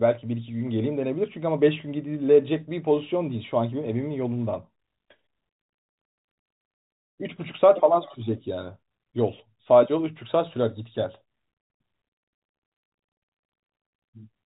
Belki bir iki gün geleyim denebilir. Çünkü ama beş gün gidilecek bir pozisyon değil şu anki benim evimin yolundan. Üç buçuk saat falan sürecek yani yol. Sadece yol üç buçuk saat sürer git gel.